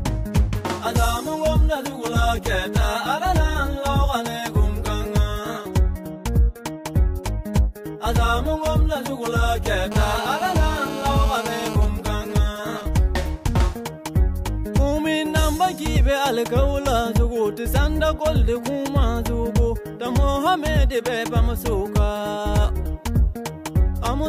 azamungomna zikulaketa bakibe alkawula zugu ti sanda kolde kuma zugu ta mohamed beba masuka